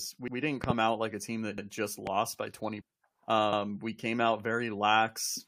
we didn't come out like a team that just lost by 20 Um, we came out very lax,